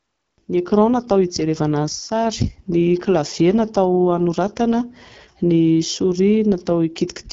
Ny écran natao hijerena ny sary, ny clavier natao hanoratana, ny souris natao hikitikitihana